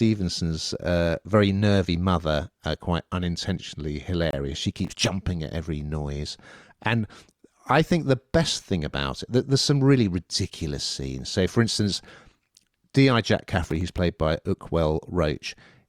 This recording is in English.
Stevenson's uh, very nervy mother uh, quite unintentionally hilarious. She keeps jumping at every noise. And I think the best thing about it, that there's some really ridiculous scenes. So, for instance, D.I. Jack Caffery, who's played by Ukweli Roach,